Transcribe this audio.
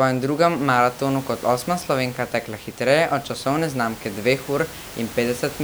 svojem drugem maratonu kot osma Slovenka tekla hitreje od časovne znamke dveh ur in petdeset